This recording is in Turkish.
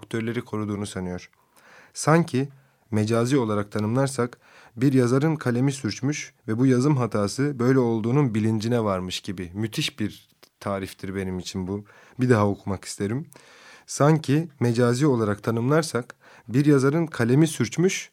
aktörleri koruduğunu sanıyor. Sanki mecazi olarak tanımlarsak bir yazarın kalemi sürçmüş ve bu yazım hatası böyle olduğunun bilincine varmış gibi. Müthiş bir tariftir benim için bu. Bir daha okumak isterim. Sanki mecazi olarak tanımlarsak bir yazarın kalemi sürçmüş